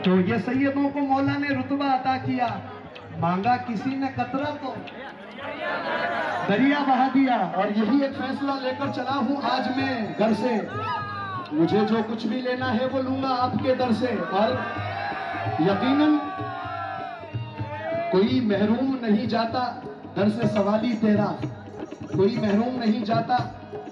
तो ये सैयदों को मौला ने रुतबा अता किया मांगा किसी ने कतरा तो दरिया बहा दिया और यही एक फैसला लेकर चला हूँ आज मैं घर से मुझे जो कुछ भी लेना है वो लूंगा आपके दर से और यकीनन कोई महरूम नहीं जाता दर से सवाली तेरा कोई महरूम नहीं जाता